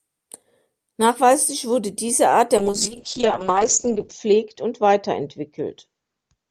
Nachweislich wurde diese Art der Musik hier am meisten gepflegt und weiterentwickelt.